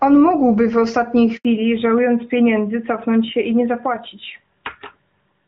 "On mógłby w ostatniej chwili, żałując pieniędzy, cofnąć się i nie zapłacić."